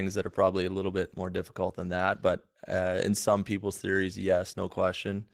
that are probably a little bit more difficult than that. But uh, in some people's theories, yes, no question,